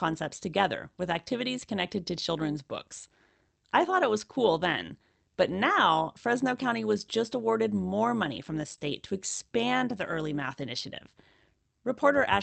concepts together with activities connected to children's books. I thought it was cool then, but now Fresno County was just awarded more money from the state to expand the early math initiative. Reporter Ashley